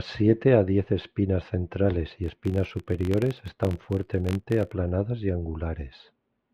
siete a diez espinas centrales y espinas superiores están fuertemente aplanadas y angulares.